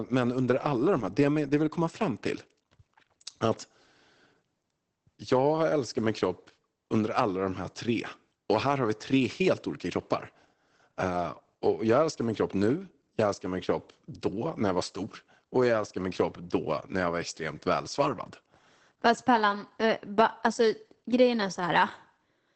men, under alla de här, det jag, det vill komma fram till, att jag har älskat min kropp under alla de här tre. Och här har vi tre helt olika kroppar. Uh, och jag älskar min kropp nu, jag älskar min kropp då när jag var stor och jag älskar min kropp då när jag var extremt välsvarvad. Fast Pallan, eh, ba, alltså, grejen är så här. Eh.